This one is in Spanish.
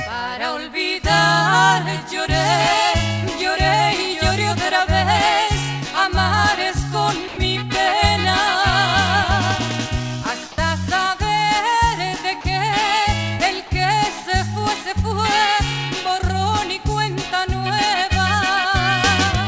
Para olvidar lloré.